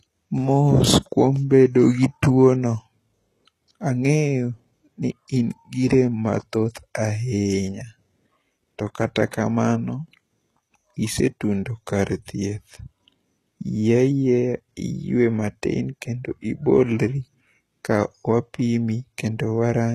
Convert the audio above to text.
Mos kuom bedo gi tuono, ang'eyo ni in gi rem mathoth ahinya to kata kamano, isetundo kar thieth yie ayieaya iywe matin kendo ibolri ka wapimi kendo warangi